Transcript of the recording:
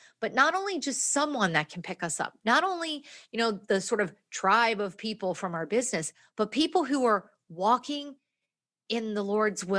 but not only just someone that can pick us up, not only, you know, the sort of tribe of people from our business, but people who are walking in the Lord's